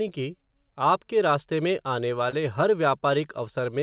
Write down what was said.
कि, आपके रास्ते आने वाले हर व्यापारिक अवसर में